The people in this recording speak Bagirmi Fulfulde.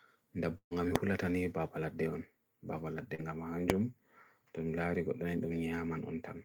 nda bwag ami hulatani bapalat deon. Bapalat de nga manjum. nda nlaarikot naidun niaaman on tam.